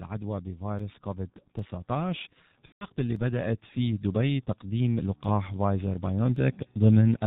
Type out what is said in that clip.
العدوى بفيروس كوفيد 19 في الوقت اللي بدأت فيه دبي تقديم لقاح فايزر بايونتك ضمن